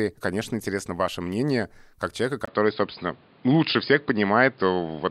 Конечно, интересно ваше мнение, как человека, который, собственно, лучше всех понимает э, вот